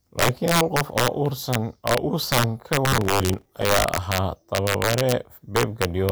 Laakiin hal qof oo uusan ka walwalin ayaa ahaa tababare Pep Guradiola.